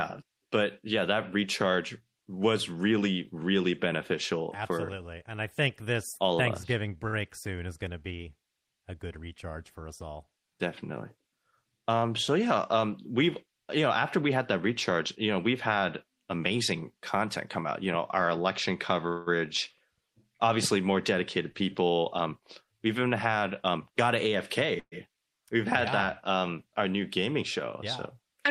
yeah, but yeah, that recharge was really really beneficial. Absolutely, and I think this Thanksgiving break soon is going to be a good recharge for us all. Definitely. Um, so yeah, um, we've you know after we had that recharge, you know we've had amazing content come out. You know our election coverage, obviously more dedicated people. Um, we've even had um, got a AFK We've had yeah. that um our new gaming show. Yeah. So. And